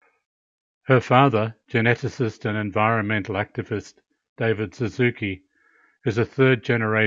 Her father, geneticist and environmental activist David Suzuki, is a third-generation